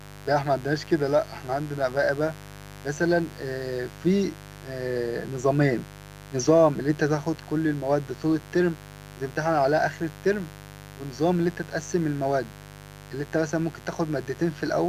لا احنا ما عندناش كده لا احنا عندنا بقى بقى مثلا آه، في آه، نظامين نظام اللي انت تاخد كل المواد طول الترم وتمتحن على اخر الترم ونظام اللي انت تقسم المواد اللي انت مثلا ممكن تاخد مادتين في الاول